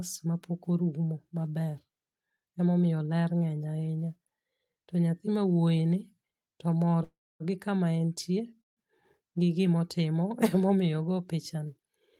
mapok orumo maber, emomiyo ler ng'eny ahinya to nyathi mawuoyini to mor gi kama entie gi gimotimo emomiyo ogo pichani